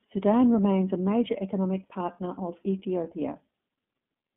Sudan remains a major economic partner of Ethiopia.